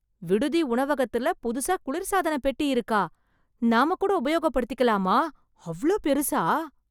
விடுதி உணவகத்துல புதுசா குளிர்சாதன பெட்டி இருக்கா? நாம கூட உபயோகப் படுத்திக்கலாமா? அவ்ளோ பெருசா?